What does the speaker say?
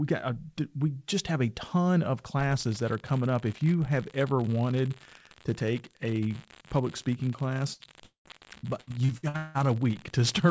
we got a, uh, we just have a ton of classes that are coming up. If you have ever wanted to take a public speaking class but you've got about a week to start